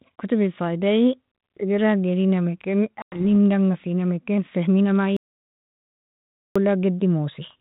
Kotobin faidai, gera gerinamin ken alimdangafinami ken fehminami ay awalak gadimosi.